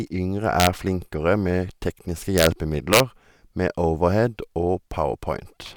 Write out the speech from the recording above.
yngre er flinkere med tekniske hjelpemidler, med overhead og powerpoint.